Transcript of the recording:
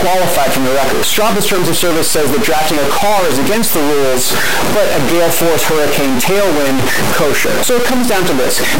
disqualified from the record. Strava's terms of service says that drafting a car is against the rules, but a gale force hurricane tailwind kosher. So it comes down to this.